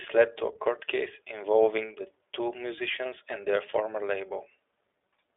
led to a court case involving the two musicians and their former label.